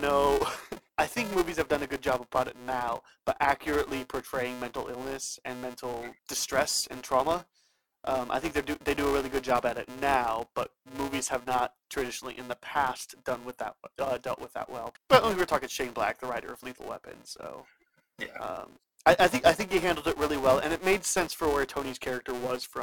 know. I think movies have done a good job about it now, but accurately portraying mental illness and mental distress and trauma. Um, I think they do they do a really good job at it now, but movies have not traditionally in the past done with that uh, dealt with that well. But we were talking Shane Black, the writer of Lethal Weapon, so yeah, um, I, I, think I think he handled it really well, and it made sense for where Tony's character was from